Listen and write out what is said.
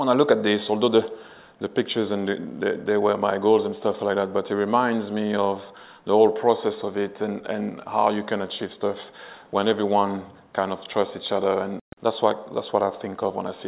when I look at this, although the, the pictures and the, the, they were my goals and stuff like that. But it reminds me of the whole process of it and, and how you can achieve stuff when everyone kind of trusts each other. And that's what, that's what I think of when I see